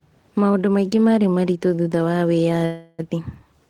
Maũndũ maingĩ marĩ maritũ thutha wa wĩyathi.